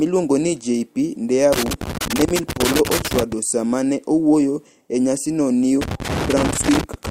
miluongo niJP Ndaeau ne mil polo ochwado sama ne owuoyo e nyasino New Brunswick, Canada.